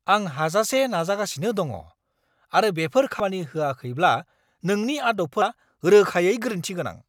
आं हाजासे नाजागासिनो दङ, आरो बेफोर खामानि होआखैब्ला नोंनि आदबफोरा रोखायै गोरोन्थि गोनां।